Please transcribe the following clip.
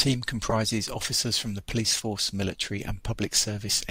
team comprises officers from the police force, military and public service